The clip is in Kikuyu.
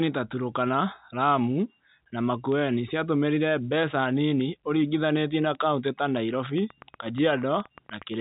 ta Turkana, Lamu, na Makueni ciatũmĩrire mbeca nini ũringithanĩtie na kauntĩ ta Nairobi, Kajiado, na